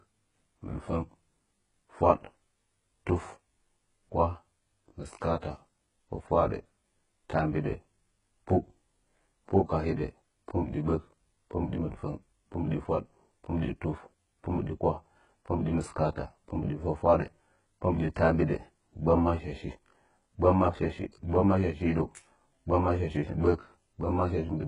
mɨdfəng, fwaɗ, tuf kwah, mɨskataa, fwafwaɗə, taambiɗa, pu, pu kaha hidə, pu mbɨchi, gbək, pu mbiɗi mɨɗfəng, pu mbɨɗi fwaɗ, pu mbɨɗi tuf, pu mbɨɗi kwa, pu mbɨɗi mɨskaata, pu mbɨɗi fwafwaɗə, pu mbɨɗi taambiɗə, mgbammaashi, mgbammaashi hidə, mgbammaashi gbə, mgbammaashi mbɨɗi